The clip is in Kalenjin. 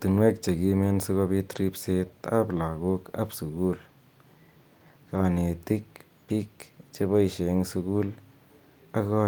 oratunwek chekimen sikobit ribset ab lakok ab sukul, kanetik, bik cheboishei eng sukul ak